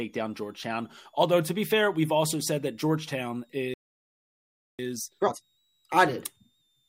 down Georgetown. Although to be fair, we've also said that Georgetown is frauds. I did.